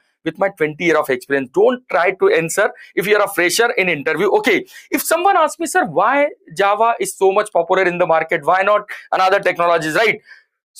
with my 20 year of experience. Don't try to answer if you are a fresher in interview. Okay, if someone asks me, sir, why Java is so much popular in the market? Why not another technologies, right? So